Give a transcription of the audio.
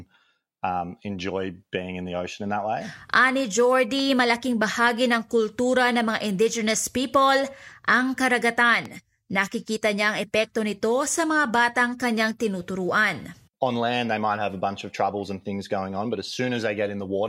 um, enjoy being in the ocean in that way. Ani Jordi, malaking bahagi ng kultura ng mga indigenous people ang karagatan. Nakikita niya ang epekto nito sa mga batang kanyang tinuturuan on land they might have a bunch of troubles and things going on, but as soon as they get in the water,